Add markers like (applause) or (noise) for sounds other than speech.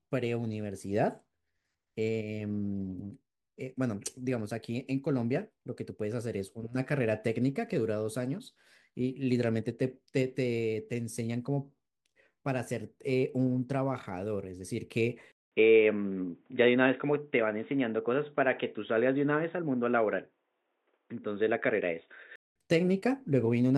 preuniversidad. em, eh, bueno, (tsk) digamos, aquí en Colombia lo que tú puedes hacer es una carrera técnica que dura dos años y literalmente te, te, te, te enseñan como para ser eh, un trabajador, es decir, que em, ya de una vez como te van enseñando cosas para que tú salgas de una vez al mundo laboral. Entonces la carrera es técnica, luego viene